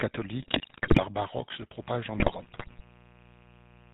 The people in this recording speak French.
catholique que l’art baroque se propage en Europe.